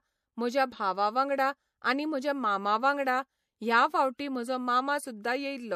म्हज्या भावा वांगडा आनी म्हजे मामा वांगडा, ह्या फावटीं म्हजो मामा सुद्दां येयल्लो.